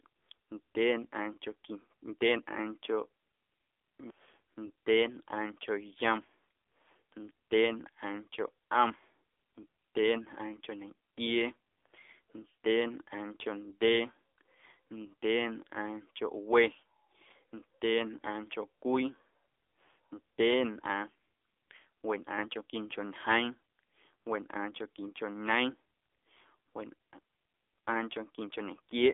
Ndyeenꞌaaⁿnchoqui, ndyeenꞌaaⁿnchoꞌ, ndyeenꞌaaⁿncho yom, ndyeenꞌaaⁿncho ꞌom, ndyeenꞌaaⁿncho ñequiee, ndyeenꞌaaⁿncho ndyee, ndyeenꞌaaⁿncho we, ndyeenꞌaaⁿncho cwii, ndyeenꞌaaⁿ, wenꞌaaⁿnchonquincho ñjeeⁿ, wenꞌaaⁿnchonquincho ñeeⁿ, wenꞌaaⁿnchonquincho nequieeꞌ,